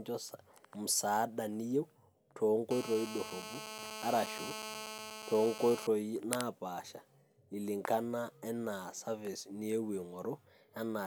kincho musaada niyieu, tonkoitoii dorropu arashu, tonkoitoii napaasha ilinkana enaa service niewuo aing'oru, enaa